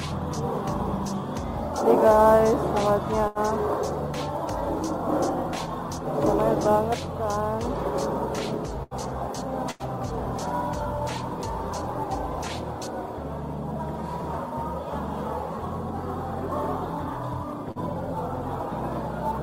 guys tempatnya ramai banget kan